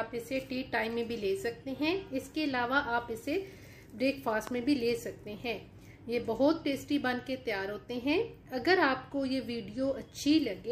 आप इसे T time में भी ले सकते हैं इसके अलावा आप इसे ब्रेकफास्ट में भी ले सकते हैं ये बहुत टेस्टी बनके तैयार होते हैं अगर आपको ये वीडियो अच्छी लगे